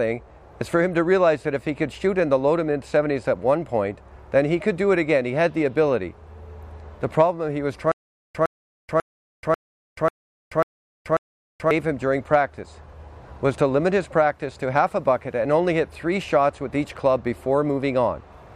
thing is for him to realize that if he could shoot in the low to mid 70s at one point, then he could do it again. He had the ability. The problem, he was trying gave him during practice was to limit his practice to half a bucket and only hit three shots with each club before moving on.